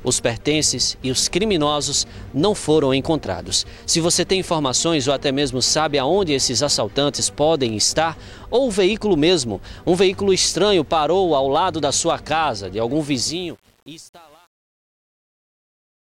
os pertences e os criminosos não foram encontrados. Se você tem informações ou até mesmo sabe aonde esses assaltantes podem estar, ou o veículo mesmo, um veículo estranho parou ao lado da sua casa, de algum vizinho, e está lá, você pode ligar para a